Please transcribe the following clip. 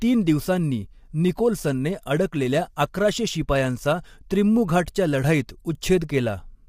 तीन दिवसांनी, निकोल्सनने अडकलेल्या अकराशे शिपायांचा त्रिम्मूघाटच्या लढाईत उच्छेद केला.